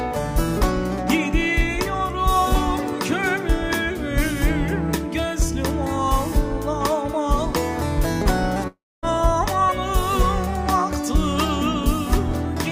Gidiyorum kömür Gözlüm ağlama